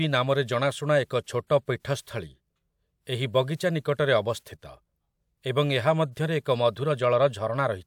ନାମରେ ଜଣାଶୁଣା ଏକ ଛୋଟ ପୀଠସ୍ଥଳୀ, ଏହି ବଗିଚା ନିକଟରେ ଅବସ୍ଥିତ ଏବଂ ଏହା ମଧ୍ୟରେ ଏକ ମଧୁର ଜଳର ଝରଣା